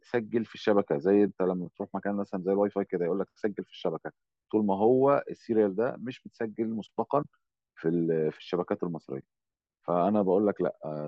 سجل في الشبكه زي انت لما تروح مكان مثلا زي الواي فاي كده يقول لك سجل في الشبكه طول ما هو السيريال ده مش متسجل مسبقا في ال- في الشبكات المصريه فانا بقول لك لا آه،